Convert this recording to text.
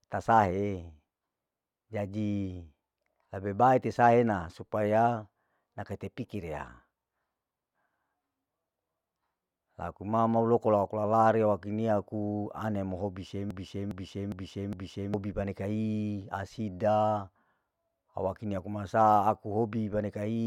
tasaee, jadi lebe bae tesaena supaya nakae tapikir yea, aku umama uloko uaku lala rikinia aku ana mehobi seme, hobi paneke hi asida hoakini aku masa, aku hobi kaneke ai